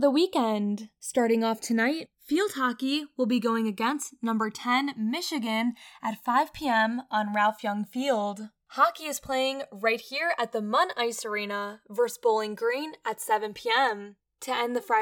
the weekend. Starting off tonight, field hockey will be going against number 10 Michigan at 5 p.m. on Ralph Young Field. Hockey is playing right here at the Munn Ice Arena versus Bowling Green at 7 p.m. To end the Friday